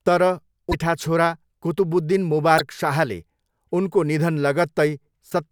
तर, जेठा छोरा कुतुबुद्दिन मुबारक शाहले उनको निधन लगत्तै सत्ता